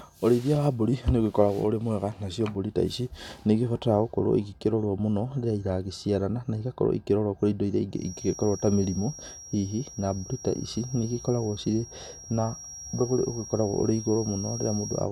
Ũrĩithia wa mburi nĩ ũgĩkoragwo wĩ mwega nacio mburi ta ici nĩigĩbataraga gũkorwo ikĩrorwo mũno rĩrĩa iragĩciarana na ĩgagĩkorwo ikĩrorwo gwĩ indo ĩria ingĩ ingĩkorwo ta mĩrimũ hihi na mburi ta ici ni igĩkoragwo ciri na thogora ũgĩkoragwo ũrĩ igũrũ mũno rĩrĩa mũndũ